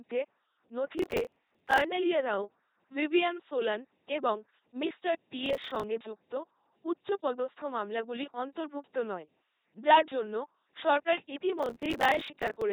মধ্যে, নথিতে Cornelia Rau, Vivian Solon এবং 'মিস্টার টি'র সঙ্গে যুক্ত উচ্চ পদস্থ মামলাগুলি অন্তর্ভুক্ত নয়, যার জন্য সরকার ইতিমধ্যেই দায় স্বীকার